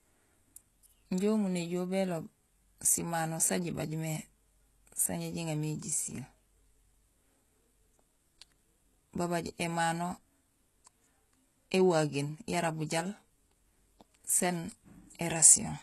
Injé umunéjool béloob simano san jibay mé sanja jiŋamé jisiil. Babay émano éwagéén yara bujaal sén érasihon;